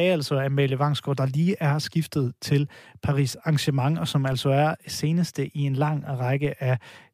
altså Amalie Vangsgaard, der lige er skiftet til Paris Arrangement, og som altså er seneste i en lang række af